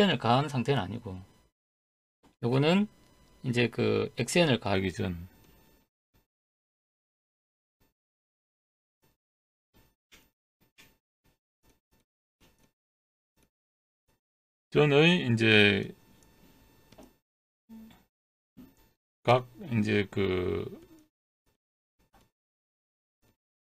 가한 상태는 아니고 요거는 이제 그 엑센을 가하기 전 전의 이제 각 이제 그